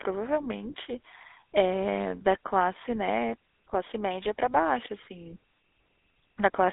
provavelmente é da classe, né, classe média para baixo, assim, da classe